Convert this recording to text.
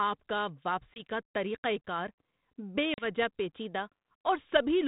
آپ کا واپسی کا طریقۂ کار بے وجہ پیچیدہ اور سبھی